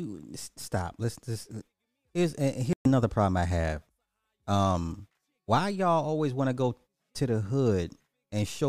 you stop? Let's just here's here's another problem I have. Um, why y'all always want to go to the hood and show